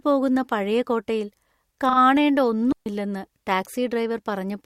പോകുന്ന പഴയ കോട്ടയിൽ കാണേണ്ട ഒന്നുമില്ലെന്ന് ടാക്സി ഡ്രൈവർ പറഞ്ഞപ്പോൾ